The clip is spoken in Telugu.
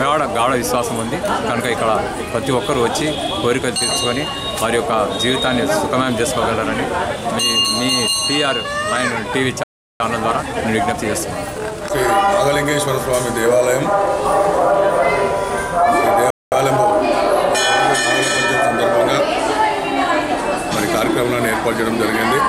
ప్రగాఢ గాఢ విశ్వాసం ఉంది కనుక ఇక్కడ ప్రతి ఒక్కరూ వచ్చి కోరికలు తీర్చుకొని వారి యొక్క జీవితాన్ని సుఖమయం చేసుకోగలరని మీ మీ టీఆర్ ఆయన టీవీ ఛానల్ ద్వారా నేను విజ్ఞప్తి చేస్తున్నాను నాగలింగేశ్వర స్వామి దేవాలయం దేవాలయంలో ఏర్పాటు చేయడం జరిగింది